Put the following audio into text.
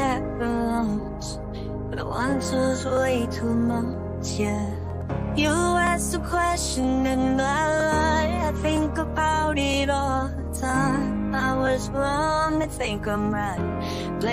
happened once. But once was way too much, yeah. You ask the question and I lie. I think about it all the time. I was wrong to think I'm right.